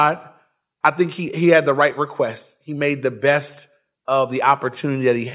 I think he, he had the right request. He made the best of the opportunity that he